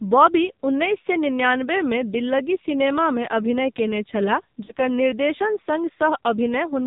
बॉबी उन्नैस सए निन्यानबेमे दिल्ल्गी सिनेमामे अभिनय कयने छलाह जकर निर्देशन सङ्ग सह अभिनय